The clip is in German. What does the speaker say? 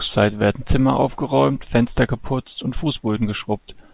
werden Zimmer aufgeräumt, Fenster geputzt und Fußböden geschrubbt,